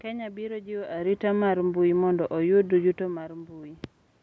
Kenya biro jiwo arita mar mbui mondo oyud yuto mar mbui